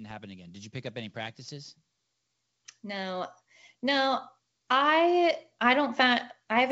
happen again? Did you pick up any practices? No, no, I I don't find I